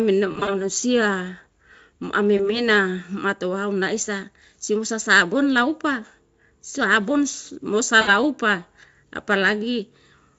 manusia ami mina matu wau na isa simusa sabun laupa sabun musa laupa apalagi